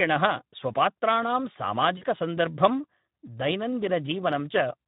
स्वपात्राणां सामाजिकसन्दर्भं दैनन्दिनजीवनं च